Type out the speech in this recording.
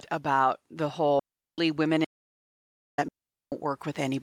about the whole really women that won't work with anybody